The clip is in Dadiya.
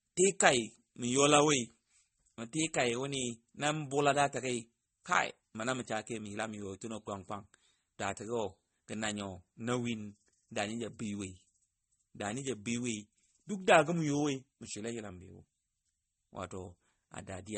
tikaimə you la woi nam bula da təgi kai mana mə yila mə yɔyɔ təno kwang kwang, gə nanyo na win dani da bɨɨ woi duk dani mə bewoi mə swile yila you wo wato a dadiya